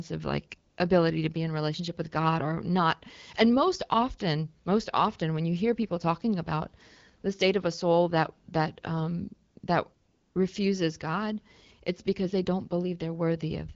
of like ability to be in relationship with God or not and most often most often when you hear people talking about the state of a soul that that um, that refuses God it's because they don't believe they're worthy of